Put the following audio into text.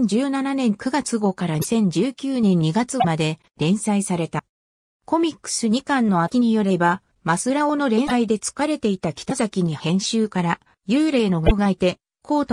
2017年9月号から2019年2月まで連載された。コミックス2巻のきによれば、マスラオの連載で疲れていた北崎に編集から幽霊のがいて、コート